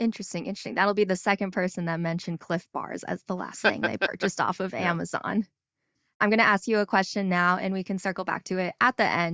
Interesting, interesting. That'll be the second person that mentioned Clif Bars as the last thing they purchased off of Amazon. I'm going to ask you a question now and we can circle back to it at the end,